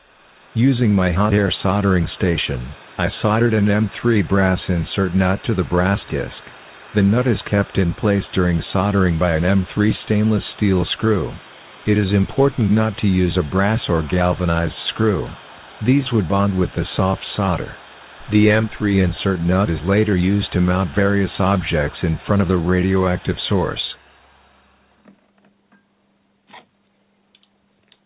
Using my hot air soldering station, I soldered an M3 brass insert nut to the brass disc. The nut is kept in place during soldering by an M3 stainless steel screw. It is important not to use a brass or galvanized screw. These would bond with the soft solder. The M3 insert nut is later used to mount various objects in front of the radioactive source.